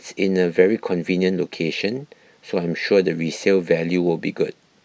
in a very convenient location so I'm sure the resale value will be good